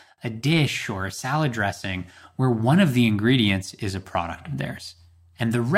a dish or a salad dressing where one of the ingredients is a product of theirs. And the